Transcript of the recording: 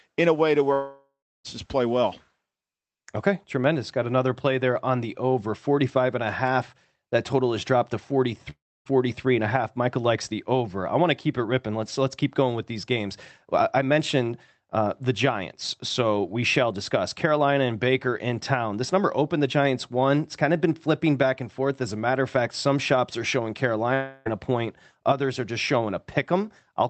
in a way to where offenses play well. Okay, tremendous. Got another play there on the over 45 and a half. That total has dropped to 43, 43 and a half. Michael likes the over. I want to keep it ripping. Let's let's keep going with these games. I mentioned uh, the Giants. So we shall discuss Carolina and Baker in town. This number opened the Giants one. It's kind of been flipping back and forth. As a matter of fact, some shops are showing Carolina a point, others are just showing a pick 'em. I'll